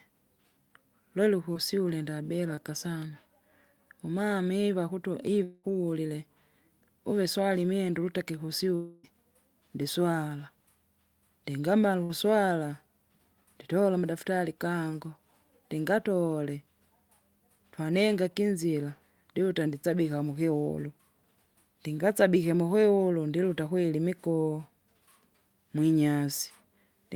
loli ukusyule ndabelaka sana, umama iva kutu iva kuulile, uwe swali imwenda ukuta akikusyule, ndiswala, ndingamala ukuswala, nditola amadaftari kangu, ndingatole, twanenga kinzira, ndiuta ndisabika mukiulu ndingasabike mukiulu ndiluta kweli imikuhu, mwinyasi.